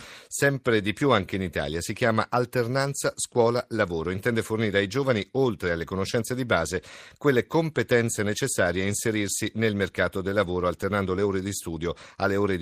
sempre di più anche in Italia. Si chiama alternanza scuola-lavoro. Intende fornire ai giovani, oltre alle conoscenze di base, quelle competenze necessarie a inserirsi nel mercato del lavoro, alternando le ore di studio alle ore